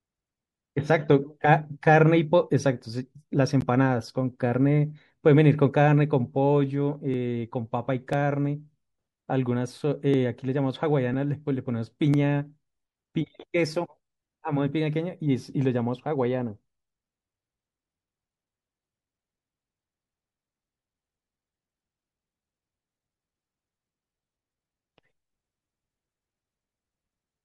Exacto, ca- carne y po- exacto, sí, las empanadas con carne, pueden venir con carne, con pollo, eh, con papa y carne, algunas, so- eh, aquí le llamamos hawaianas, le, pues, le ponemos piña, piña y queso, jamón y piña queña, y, es- y lo llamamos hawaiano.